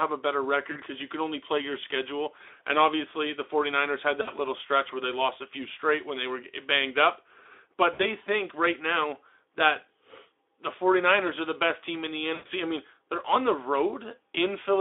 have a better record because you can only play your schedule. And obviously, the 49ers had that little stretch where they lost a few straight when they were banged up. But they think right now that the 49ers are the best team in the NFC. I mean, they're on the road in